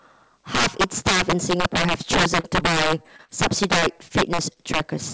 half its staff in Singapore have chosen to buy subsidise fitness trackers